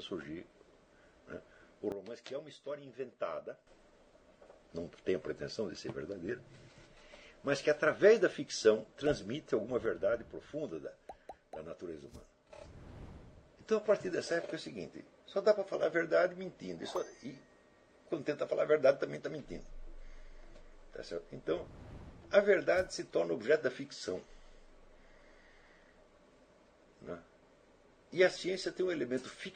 surgir o romance, que é uma história inventada, não tenho pretensão de ser verdadeira, mas que através da ficção transmite alguma verdade profunda da, da natureza humana. Então, a partir dessa época é o seguinte: só dá para falar a verdade mentindo, e, só, e quando tenta falar a verdade também está mentindo. Tá então, a verdade se torna objeto da ficção. é? E a ciência tem um elemento